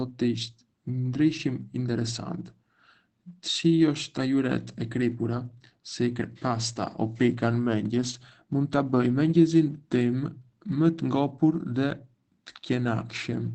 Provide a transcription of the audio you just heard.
të ishte një ndryshim interesant. Të shijosh tajurett e kripura si pasta o pica në mëngjes mund ta bëjë mëngjesin tim më të ngopur dhe të kënaqshëm.